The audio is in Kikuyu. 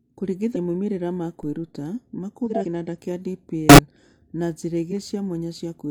Kũringithania moimĩrĩro ma kwĩruta ma kĩnanda kĩa DPL na njĩra cia mwanya cia